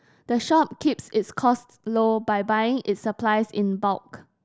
the shop keeps its costs low by buying its supplies in bulk